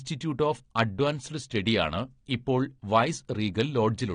Institute of advanced സ്റ്റഡിയാണ് ഇപ്പോൾ vice regal ലോഡ്ജിലുള്ളത്.